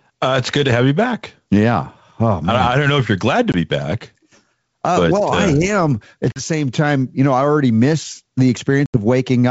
Uh, it's good to have you back. Yeah. Oh, I, I don't know if you're glad to be back. Uh, but, well, uh, I am. At same time, you know, I already miss the experience of waking